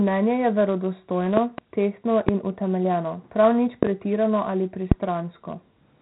mnenje je verodostojno, tehtno in utemeljeno, prav nič pretirano ali pristransko.